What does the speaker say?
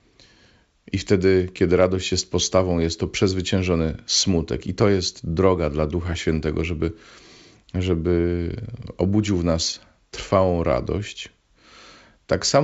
i wtedy, kiedy radość jest postawą, jest to przezwyciężony smutek. I to jest droga dla Ducha Świętego, żeby, żeby obudził w nas trwałą radość tak